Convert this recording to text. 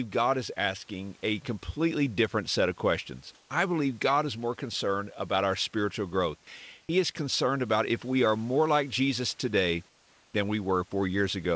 God is asking a completely different set of questions. I believe God is more concerned about our spiritual growth. He is concerned about if we are more like Jesus today than we were four years ago.